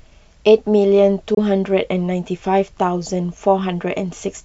eight million two hundred and ninety five thousand four hundred and sixty